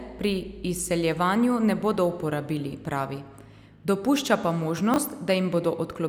pri izseljevanju ne bodo uporabili, pravi, dopušča pa možnost, da jim bodo